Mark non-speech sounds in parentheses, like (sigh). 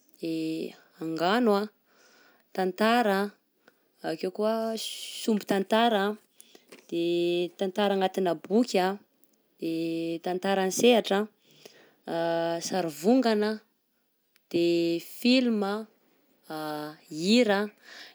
de angano a, tantara a, ake koa sombitantara a, de tantara anatina boky, de tantara an-sehatra a, (hesitation) sary vongana a, de filma a, (hesitation) hira a,